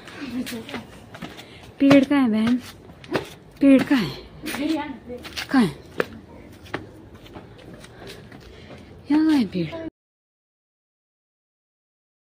पेड़ का है बहन पेड़ का है कहाँ है यहाँ है पेड़